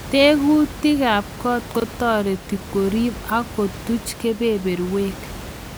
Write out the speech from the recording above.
Tekutikab kot kotoreti korib ok kotuch keberberwek.